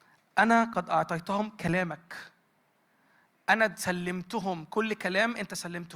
أنا قد أعطيتهم كلامك أنا سلمتهم كل كلام أنت سلمته